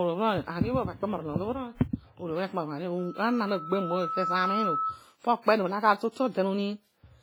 olobhir ony, aniobhobh akpe mo rolan olobhir ony. Kezo bhō ani umiin ō, ana nagbebh mōoiy pana okpemu morol to tu tode noniin